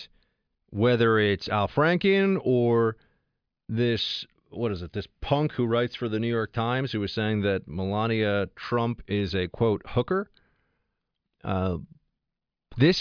whether it's Al Franken or this what is it? This punk who writes for the New York Times who was saying that Melania Trump is a quote hooker. Uh, this